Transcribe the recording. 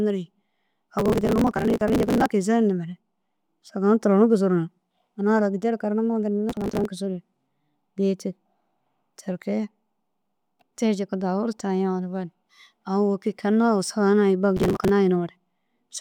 nirii agu unu gide ru anuma karanii karanii njaa ginna kizeyindure sahun turon gisirure ina ara gide ru karanima ginna sahun turon gisiru giitig. Ti ke te jika dahuru tayoo gali aũ wôki kina sahun ai jenima yunoore?